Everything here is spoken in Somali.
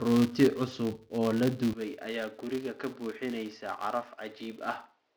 Rooti cusub oo la dubay ayaa guriga ka buuxinaysa caraf cajiib ah.